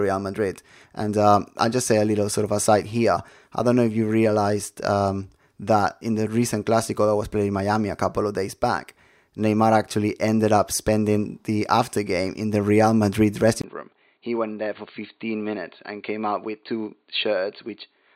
Real Madrid. And um, i just say a little sort of aside here. I don't know if you realized um, that in the recent Clásico that was played in Miami a couple of days back, Neymar actually ended up spending the after game in the Real Madrid dressing room. He went there for 15 minutes and came out with two shirts, which